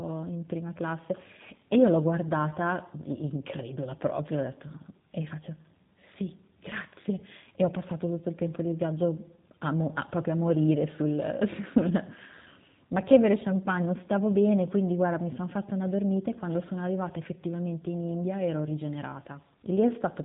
in prima classe? E io l'ho guardata, i- incredula proprio, ho detto, e faccio, sì, grazie. E ho passato tutto il tempo del viaggio a mo- a- proprio a morire sul, sul- Ma che bere champagne, non stavo bene, quindi guarda, mi sono fatta una dormita e quando sono arrivata effettivamente in India ero rigenerata. E lì è stata